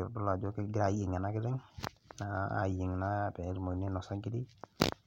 itodolu ajo kegirae ayieeng ena kiteng, aayieng naa peetumokini ainosa nkiri,